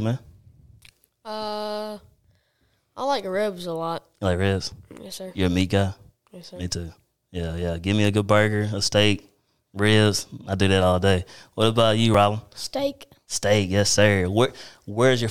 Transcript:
man? I like ribs a lot. You like ribs? Yes, sir. You're a meat guy? Yes, sir. Me too. Yeah, yeah. Give me a good burger, a steak, ribs. I do that all day. What about you, Robin? Steak. Steak, yes, sir. Where Where's your